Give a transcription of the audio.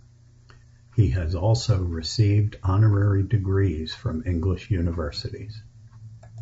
He has also received honorary degrees from English universities.